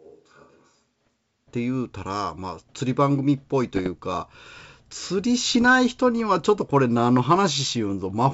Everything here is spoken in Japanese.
を使ってます。って言うたら、まあ、釣り番組っぽいというか、釣りしない人にはちょっとこれ何の話しようんぞ。魔